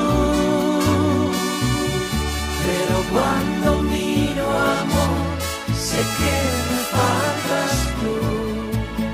luz, pero cuando miro amor, sé que